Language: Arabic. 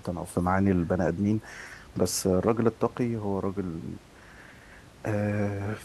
أو في معاني البني آدمين بس الراجل التقي هو راجل آه